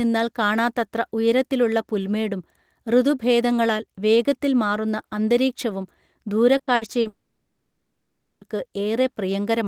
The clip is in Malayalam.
ആളുനിന്നാൽ കാണാത്തത്ര ഉയരത്തിലുള്ള പുൽമേടും ഋതുഭേദങ്ങളാൽ വേഗത്തിൽ മാറുന്ന അന്തരീക്ഷവും ദൂരക്കാഴ്ചയുമെല്ലാം ഏറെ പ്രിയങ്കരമാകും